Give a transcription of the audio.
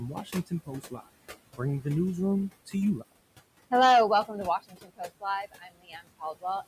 Washington Post Live, bringing the newsroom to you live. Hello, welcome to Washington Post Live. I'm Leigh Ann Caldwell,